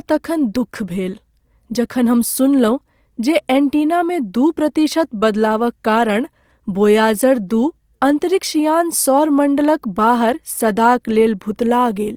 तखन दुख भेल जखन हम सुनलहुँ जे एन्टीनामे दू प्रतिशत बदलावक कारण वोयाजर दू अन्तरिक्ष यान सौर मण्डलक बाहर सदाक लेल भुतला गेल।